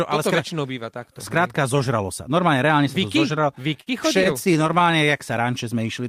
Toto ale skra- väčšinou býva takto. Skrátka, zožralo sa. Normálne, reálne sa Vicky? to zožralo. Vicky chodil? Všetci, normálne, jak sa ranče sme išli.